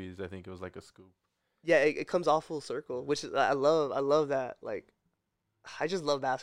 I think it was like a scoop yeah, it, it comes all full circle, which is, I love. I love that. Like, I just love basketball,